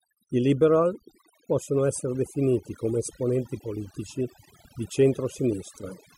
I liberal possono essere definiti come esponenti politici di centro-sinistra.